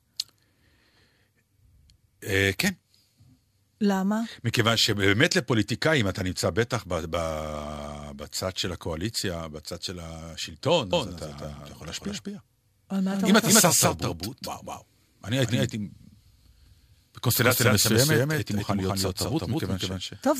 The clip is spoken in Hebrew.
אה, כן. למה? מכיוון שבאמת לפוליטיקאים, אתה נמצא בטח בצד של הקואליציה, בצד של השלטון, אז אתה, אתה יכול להשפיע. על מה אתה אם רוצה? אתה שר תרבות, וואו. אני הייתי בקונסטלציה מסוימת, הייתי מוכן להיות שר תרבות, מכיוון ש... טוב,